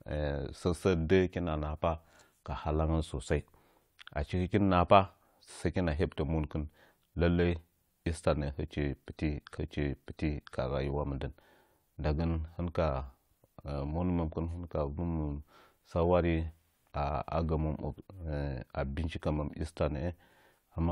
sən səə də'ə hɨkina nahapa ka halangən susai achi hɨkin mɨ nahapa sai kina heptə monkɨn lallai esther nə'ə hɨchi pɨta luwo mɨndən ndagən hɨnka monɨmənkin vɨməm saware agamən abincikəm əm esther nə'ə hɨman